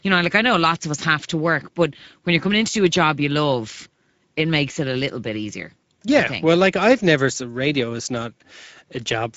you know like I know lots of us have to work but when you're coming in to do a job you love it makes it a little bit easier yeah well like I've never so radio is not a job